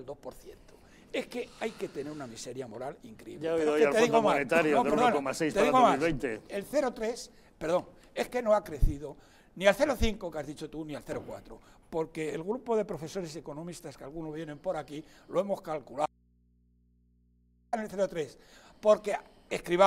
2%? Es que hay que tener una miseria moral increíble. Ya Pero doy al Monetario del 1,6 para 2020. el 0,3, perdón, es que no ha crecido ni al 0,5 que has dicho tú, ni al 0,4, porque el grupo de profesores y economistas que algunos vienen por aquí, lo hemos calculado en el 0,3? Porque escriba,